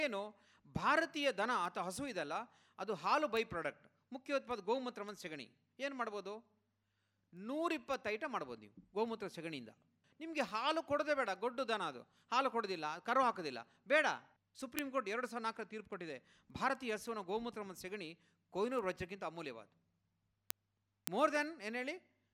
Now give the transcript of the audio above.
ಏನು ಭಾರತೀಯ ದನ ಅಥವಾ ಹಸು ಇದಲ್ಲ ಅದು ಹಾಲು ಬೈ ಪ್ರಾಡಕ್ಟ್ ಮುಖ್ಯ ಉತ್ಪಾದ ಗೋಮೂತ್ರ ಒಂದು ಸೆಗಣಿ ಏನು ಮಾಡ್ಬೋದು ನೂರಿಪ್ಪತ್ತೈಟ ಮಾಡ್ಬೋದು ನೀವು ಗೋಮೂತ್ರ ಸೆಗಣಿಯಿಂದ ನಿಮಗೆ ಹಾಲು ಕೊಡೋದೇ ಬೇಡ ಗೊಡ್ಡು ದನ ಅದು ಹಾಲು ಕೊಡೋದಿಲ್ಲ ಕರು ಹಾಕೋದಿಲ್ಲ ಬೇಡ ಸುಪ್ರೀಂ ಕೋರ್ಟ್ ಎರಡು ಸಾವಿರದ ನಾಲ್ಕರ ತೀರ್ಪು ಕೊಟ್ಟಿದೆ ಭಾರತೀಯ ಹಸುವಿನ ಗೋಮೂತ್ರ ಮತ್ತು ಸೆಗಣಿ ಕೊಯ್ನೂರು ರಜಕ್ಕಿಂತ ಅಮೂಲ್ಯವಾದ ಮೋರ್ ದೆನ್ ಏನು ಹೇಳಿ